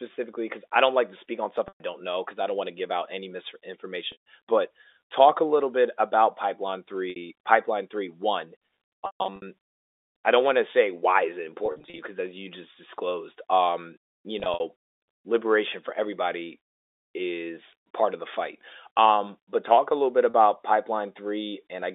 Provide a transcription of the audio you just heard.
specifically, because I don't like to speak on stuff don't know, because I don't want to give out any misinformation. But talk a little bit about Pipeline 3, Pipeline 3 1. Um, I don't want to say why is it important to you because as you just disclosed, um, you know, liberation for everybody is part of the fight. Um, but talk a little bit about Pipeline 3 and I